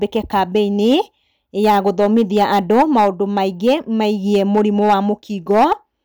yambĩke kambĩ-inĩ ya gũthomithia andũ maũndũ maingĩ megiĩ mũrimũ wa mũkingo